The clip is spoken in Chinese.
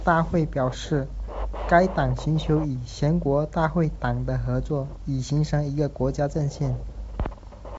大会表示，该党寻求与全国大会党的合作，以形成一个国家阵线。